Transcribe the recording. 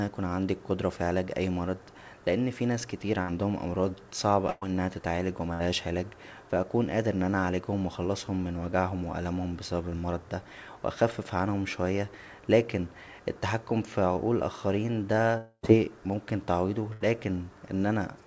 يكون عندى قدره فعلاج اى مرض لان فى ناس كتير عندهم امراض صعب اوى انها تتعالج وملهاش علاج فا هكون قادر ان انا اعالجهم و اخلصهم من وجعهم و الامهم بسبب المرض دا و اخفف عنهم شويه لكن التحكم فى عقول الاخرين دا شي ممكن تعويضه لكن ان انا